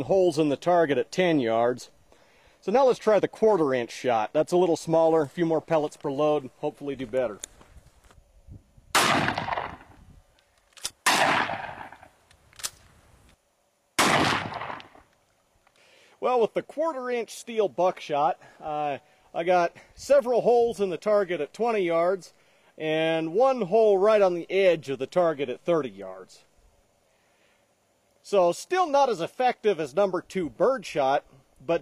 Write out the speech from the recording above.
holes in the target at 10 yards. So now let's try the quarter inch shot. That's a little smaller, a few more pellets per load, hopefully do better. Well, with the quarter inch steel buckshot, uh, I got several holes in the target at 20 yards and one hole right on the edge of the target at 30 yards. So still not as effective as number two birdshot, but